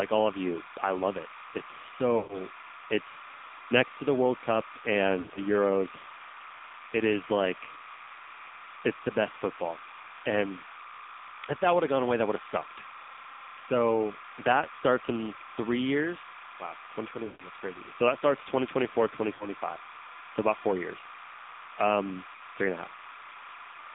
like all of you, I love it. It's so it's next to the World Cup and the Euros, it is like it's the best football. And if that would have gone away, that would have sucked. So that starts in three years. Wow, it's 2021. That's crazy. So that starts 2024, 2025. So about four years, um, three and a half.